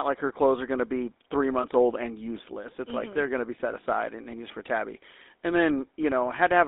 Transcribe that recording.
like her clothes are going to be three months old and useless. It's mm-hmm. like they're going to be set aside and, and used for Tabby. And then you know had to have